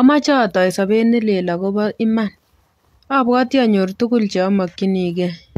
"Amache atoi sobet ne leel akobo iman, abwati anyor tugul che amakyinigei ."